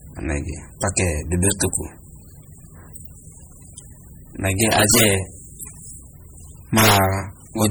manege pake dudutuku manege aje ma